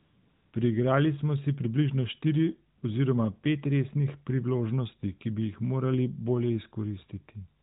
Priigrali smo si približno štiri oziroma pet resnih priložnosti, ki bi jih morali bolje izkoristiti.